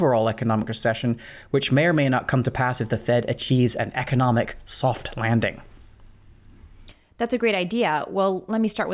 overall economic recession, which may or may not come to pass if the Fed achieves an economic soft landing. That's a great idea. Well, let me start